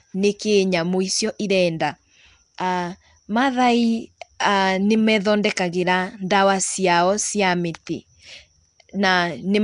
nĩkĩĩ nyamũ icio irenda. Maathai nĩmeethondekagĩra ndawa ciao cia mĩtĩ na